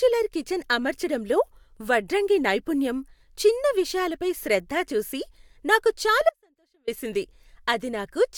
Modular kitchen అమర్చడంలో వడ్రంగి నైపుణ్యం, చిన్న విషయాలపై శ్రద్ధ చూసి నాకు చాలా వేసింది. అది నాకు